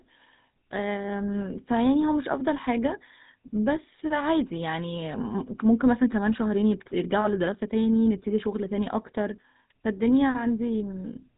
أم، فيعني هو مش افضل حاجة بس عادي يعني م- ممكن مثلا كمان شهرين يبت- يرجعوا لدراسة تاني نبتدي شغل تاني اكتر فالدنيا عندي م،